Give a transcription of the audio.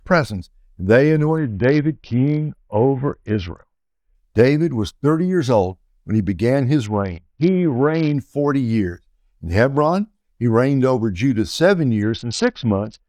presence. They anointed David king over Israel. David was 30 years old when he began his reign. He reigned 40 years. In Hebron, he reigned over Judah seven years and six months,